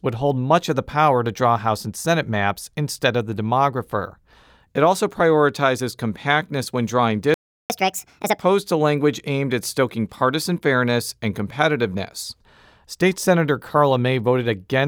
would hold much of the power to draw House and Senate maps instead of the demographer. It also prioritizes compactness when drawing districts, as opposed to language aimed at stoking partisan fairness and competitiveness. State Senator Karla May voted against